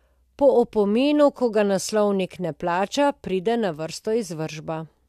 Po opominu, ki ga naslovnik ne plača, pride na vrsto izvršba.